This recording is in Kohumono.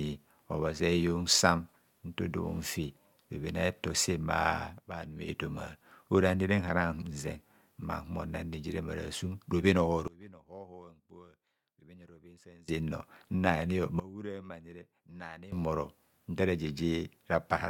obhazi a'eyon san nto dun fi robhen a'eto sen bhanume toma. Oranire nhauanze or ribhen hoho ankpo robhen a'robhen san zenor nnani, ma bha urama nire nnami mboro nta raje je